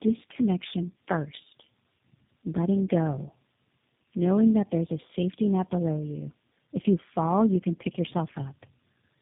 Disconnection first, letting go, knowing that there's a safety net below you if you fall, you can pick yourself up.